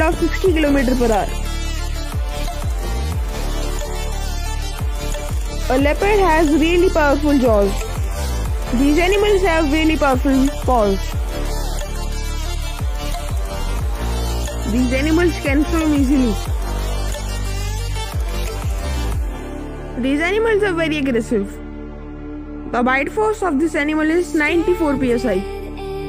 of 60 km per hour. A leopard has really powerful jaws. These animals have really powerful paws. These animals can swim easily. These animals are very aggressive. The bite force of this animal is 94 psi.